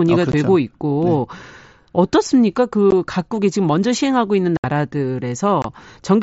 논의가 어, 그렇죠. 되고 있고 네. 어떻습니까? 그 각국이 지금 먼저 시행하고 있는 나라들에서